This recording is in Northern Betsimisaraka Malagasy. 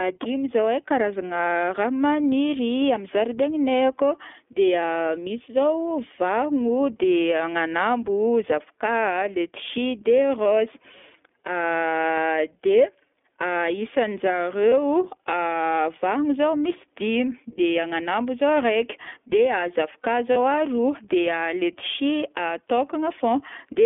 dimy zao ai karazagna raha maniry amin'ny zaridaigninay akao, de misy zao o vahogno, de agnan'ambo, zavoka, letchis, de rose, de isan-jareo vahogno zao o misy dimy, de agnan'ambo zao raiky, de zavoka zao aroa, de letchis tôkagna fogna, de